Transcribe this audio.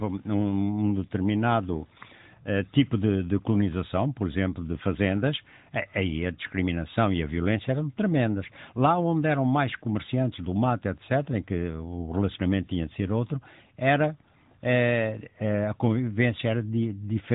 um, um determinado eh, tipo de, de, colonização, por exemplo, de fazendas, eh, aí a discriminação e a violência eram tremendas. Lá onde eram mais comerciantes do mato, etc., em que o relacionamento tinha de ser outro, era eh, a convivência era di, diferente,